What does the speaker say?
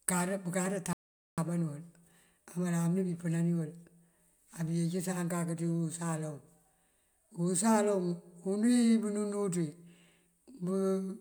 bënkáţa tában wul. Á melamine bí epënani wël abiyecësan kak ti wí usala wun. Usala wun unú wí bënú núuţ wí